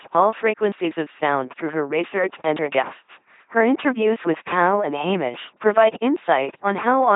all frequencies of sound through her research and her guests. Her interviews with Tal and Hamish provide insight on how